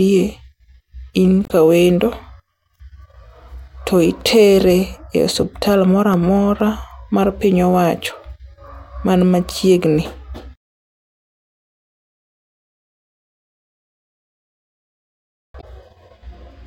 inkaka wendo to itere e osuptal moramora mar piny owacho man machiegni.